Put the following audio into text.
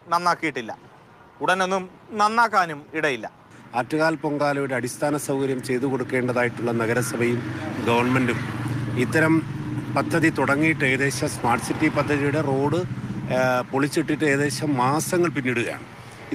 നന്നാക്കിയിട്ടില്ല ഉടനൊന്നും നന്നാക്കാനും ഇടയില്ല ആറ്റുകാൽ പൊങ്കാലയുടെ അടിസ്ഥാന സൗകര്യം ചെയ്തു കൊടുക്കേണ്ടതായിട്ടുള്ള നഗരസഭയും ഗവൺമെൻറ്റും ഇത്തരം പദ്ധതി തുടങ്ങിയിട്ട് ഏകദേശം സ്മാർട്ട് സിറ്റി പദ്ധതിയുടെ റോഡ് പൊളിച്ചിട്ടിട്ട് ഏകദേശം മാസങ്ങൾ പിന്നിടുകയാണ്